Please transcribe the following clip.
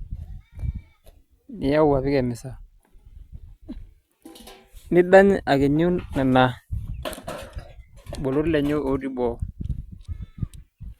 niyau apik emeza, nidany akinyu lelo bolot lenye otii boo.